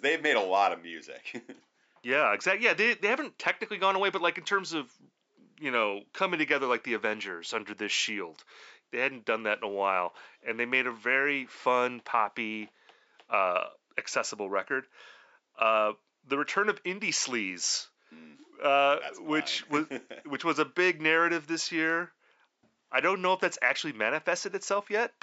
they've made a lot of music. yeah, exactly. Yeah, they they haven't technically gone away, but like in terms of you know coming together like the Avengers under this shield, they hadn't done that in a while, and they made a very fun poppy, uh, accessible record. Uh, the return of indie sleaze uh, which was which was a big narrative this year. I don't know if that's actually manifested itself yet,